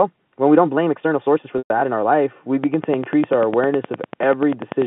when we don't blame external sources for bad in our life, we begin to increase our awareness of every decision